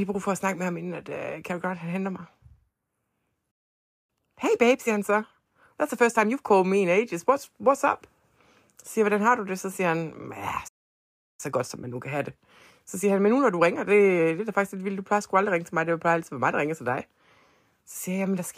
lige brug for at snakke med ham, inden at øh, kan Cary Grant han henter mig. Hey babe, siger han så. That's the first time you've called me in ages. What's, what's up? Så siger hvordan har du det? Så siger han, så godt som man nu kan have det. Så siger han, men nu når du ringer, det, det er da faktisk lidt vildt. Du plejer sgu aldrig ringe til mig, det plejer altid være mig, der ringer til dig. Så siger jeg, men der skete